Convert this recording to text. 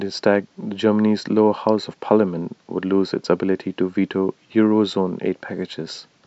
Bundestag Germany's lower house of parliament would lose its ability to veto euro zone aid packages